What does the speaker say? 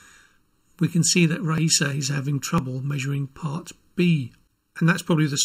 we can see that Raisa is having trouble measuring part B, and that's probably the